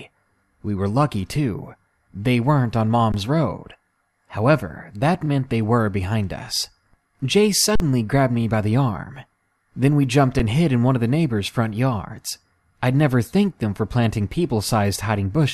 We were lucky, too. They weren't on Mom's road. However, that meant they were behind us. Jay suddenly grabbed me by the arm. Then we jumped and hid in one of the neighbor's front yards. I'd never thanked them for planting people sized hiding bushes